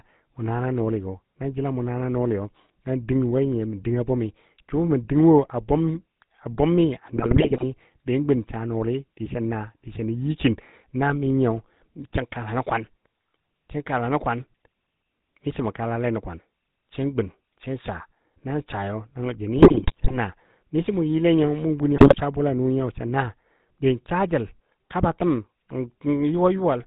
mʊ nana, nɔɔligɔ, nan jəla mu nana nɔɔli lan dəng na nyi mə dəng a bʊm nəl mi gəmi ben gun sa sɔn na sə nə yi kin na mi nyi sən kala nən kwan, misɔ mə ka lale nəkwan sai gun sai saa, nan saayo jə ni ni sən naa misə mʊ yɨle nyo mʊ gun ya mʊ saa bwala nəl nyo sən naa be saa jəl kaba təm yuwa yuwal